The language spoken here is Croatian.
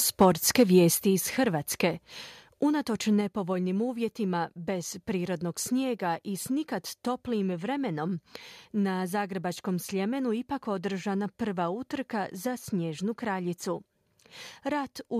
sportske vijesti iz Hrvatske. Unatoč nepovoljnim uvjetima, bez prirodnog snijega i s nikad toplijim vremenom, na Zagrebačkom sljemenu ipak održana prva utrka za Snježnu kraljicu. Rat u